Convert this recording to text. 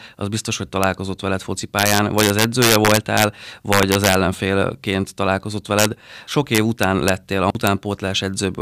az biztos, hogy találkozott veled focipályán, vagy az edzője voltál, vagy az ellenfélként találkozott veled. Sok év után lettél a utánpótlás edzőből